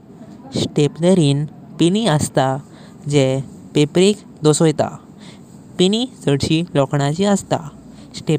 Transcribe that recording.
स्टेपलरिन पिनी अस्तां जे पेपरिक दोनसयीतां। पिनी छडशी लोकांचे अस्तां।